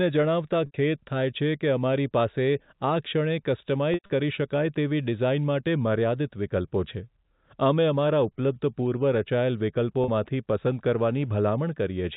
જણાવતાં ખેદ થાય છે કે અમારી પાસે આ ક્ષણે કસ્ટમાઇઝ કરી શકાય તેવી ડિઝાઇન માટે મર્યાદિત વિકલ્પો છે. અમે અમારા ઉપલબ્ધ પૂર્વ રચાયેલ વિકલ્પોમાંથી પસંદ કરવાની ભલામણ કરીએ